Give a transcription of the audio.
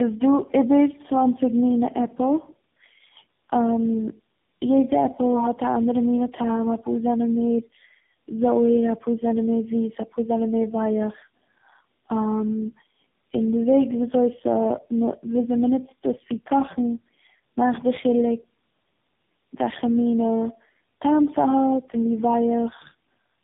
ס'איז דא איבער צוואנציג מינע עפל, יעדע עפל האט א אנדערע מינע טעם, אפאר זענען מער זויער, אפאר זענען מער זיס, אפאר זענען מער ווייעך, און די וועג ווי אזוי ס'ע- מ'ע- ווי אזוי מ'נוצט עס צו קאכן מאכט די חילוק וועלכע מינע טעם ס'האט און ווי ווייעך